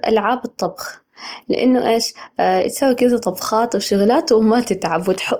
ألعاب الطبخ لأنه إيش؟ يسوي كذا طبخات وشغلات وما تتعب وتح